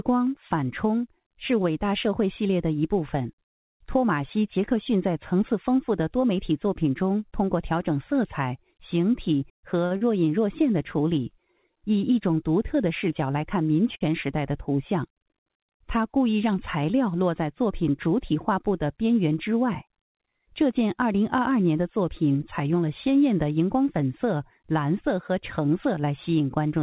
光反冲是伟大社会系列的一部分。托马西·杰克逊在层次丰富的多媒体作品中，通过调整色彩、形体和若隐若现的处理，以一种独特的视角来看民权时代的图像。他故意让材料落在作品主体画布的边缘之外。这件二零二二年的作品采用了鲜艳的荧光粉色、蓝色和橙色来吸引观众